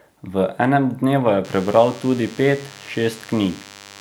V enem dnevu je prebral tudi pet, šest knjig.